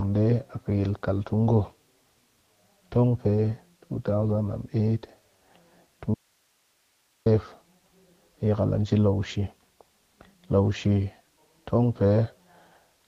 a yil kaltongo tong pe yakal a nje lushe tong